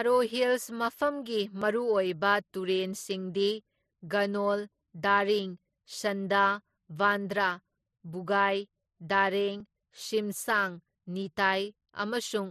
Garo Hills ꯃꯐꯝꯒꯤ ꯃꯔꯨꯑꯣꯏꯕ ꯇꯨꯔꯦꯟꯁꯤꯡꯗꯤ ꯒꯅꯣꯜ, ꯗꯥꯔꯤꯡ, ꯁꯟꯗꯥ, ꯕꯥꯟꯗ꯭ꯔꯥ, ꯕꯨꯒꯥꯏ, ꯗꯥꯔꯦꯡ, ꯁꯤꯝꯁꯥꯡ, ꯅꯤꯇꯥꯏ ꯑꯃꯁꯨꯡ